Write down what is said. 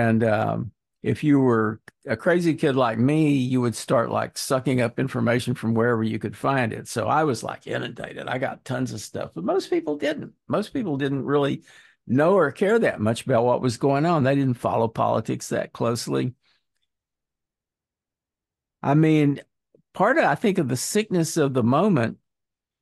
And um, if you were a crazy kid like me, you would start like sucking up information from wherever you could find it. So I was like inundated. I got tons of stuff, but most people didn't. Most people didn't really know or care that much about what was going on. They didn't follow politics that closely. I mean, part of, I think, of the sickness of the moment